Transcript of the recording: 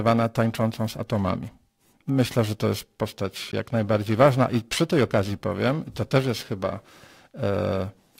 nazywana tańczącą z atomami. Myślę, że to jest postać jak najbardziej ważna. I przy tej okazji powiem, to też jest chyba.